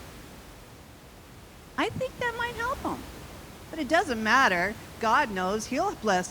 I think that might help them, But it doesn't matter. God knows He'll bless